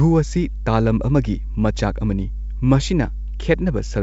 ꯑꯁꯤ ꯇꯥꯂꯝ ꯑꯃꯒꯤ ꯃꯆꯥꯛ ꯑꯃꯅꯤ ꯃꯁꯤꯅ ꯈꯦꯠꯅꯕ ꯁꯔꯨꯛ